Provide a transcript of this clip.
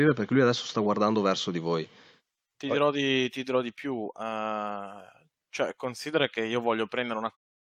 perché lui adesso sta guardando verso di voi. Ti, dirò di, ti dirò di, più, uh, cioè considera che io voglio prendere una corda